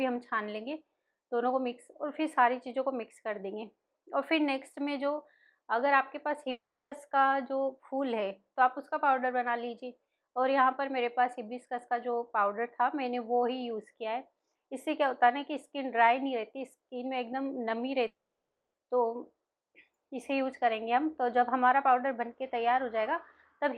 हम छान लेंगे दोनों को मिक्स और फिर सारी चीज़ों को मिक्स कर देंगे और फिर नेक्स्ट में जो अगर आपके पास हिबिसकस का जो फूल है तो आप उसका पाउडर बना लीजिए और यहाँ पर मेरे पास हिबिसकस का जो पाउडर था मैंने वो ही यूज़ किया है इससे क्या होता है ना कि स्किन ड्राई नहीं रहती स्किन में एकदम नमी रहती तो इसे यूज करेंगे हम तो जब हमारा पाउडर बन के तैयार हो जाएगा तब